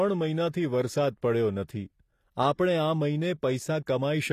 ત્રણ મહિનાથી વરસાદ પડ્યો નથી. આપણે આ મહિને પૈસા કમાઈ